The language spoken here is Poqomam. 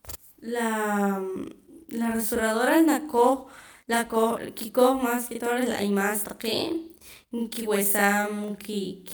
Laa la rasuradoras nakoj lakoj kikoj mas ke todo reh la imaas taqee' nkiwehsaam ki